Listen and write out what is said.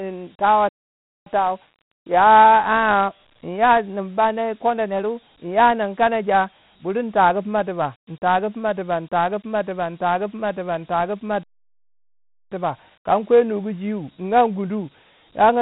in tawe tau, ya aan in ya nin ba ne kono neru, inya nin kanacha buri in tagu pima tuba in tagu pima tiba in tagu pima tiba in tagu pima tiba. kan kwai nugu jiu in an gundu. angwe